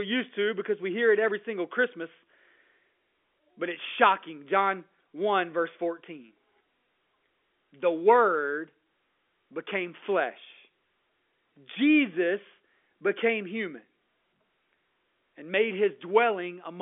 used to because we hear it every single Christmas, but it's shocking. John 1, verse 14. The Word became flesh, Jesus became human and made his dwelling